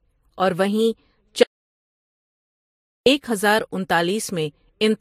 اور وہیں ایک ہزار انتالیس میں